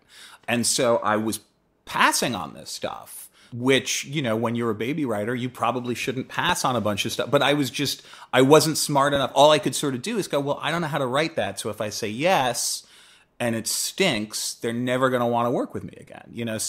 And so I was passing on this stuff which, you know, when you're a baby writer, you probably shouldn't pass on a bunch of stuff. But I was just, I wasn't smart enough. All I could sort of do is go, well, I don't know how to write that. So if I say yes and it stinks, they're never going to want to work with me again, you know?